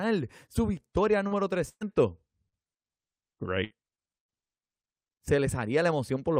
ganar su victoria número 300? Great se les haría la emoción por los